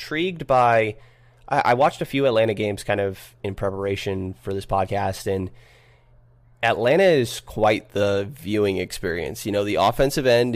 intrigued by. I, I watched a few Atlanta games kind of in preparation for this podcast, and Atlanta is quite the viewing experience. You know, the offensive end